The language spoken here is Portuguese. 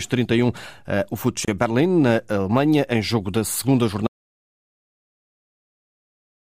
32-31 eh, o Futebol Berlin na Alemanha, em jogo da segunda jornada de